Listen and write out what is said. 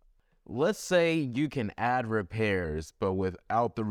Let's say you can add repairs, but without the